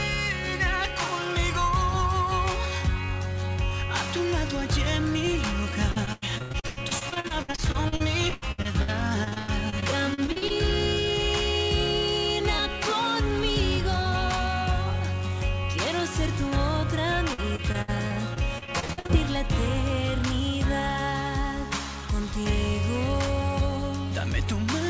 conmigo. A tu lado allí mi lugar. Tus palabras son mi piedad.